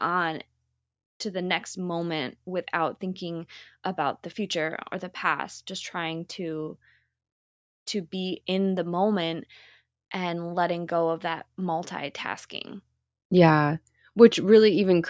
on to the next moment without thinking about the future or the past just trying to to be in the moment and letting go of that multitasking. Yeah, which really even